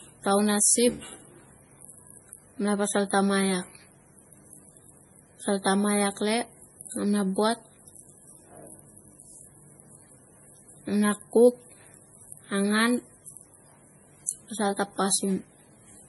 taun a sip na pasal ta maiak pasal ta maiak le nan la buat nem ka kuk angan pasal ta pasim